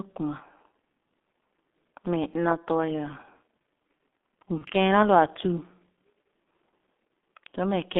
kima mɛ ina tɔ̄ aya m kèèna lo a tuu sur mɛ